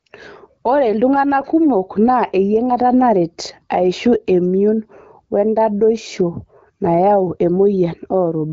Ore iltungana kumok naa eyiangata naret aishu emion wentarrdoisho nayau emoyian oorubat.